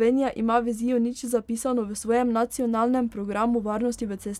Slovenija ima vizijo nič zapisano v svojem nacionalnem programu varnosti v